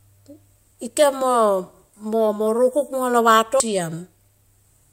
ikem mo, mo rokuk alo vatono siam